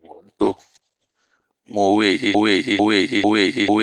Mun doo, mu weyi